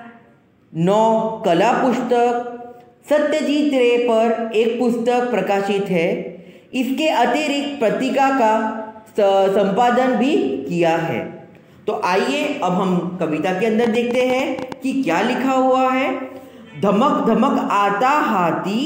नौ कला पुस्तक सत्यजीत रे पर एक पुस्तक प्रकाशित है इसके अतिरिक्त प्रतीका का संपादन भी किया है तो आइए अब हम कविता के अंदर देखते हैं कि क्या लिखा हुआ है धमक धमक आता हाथी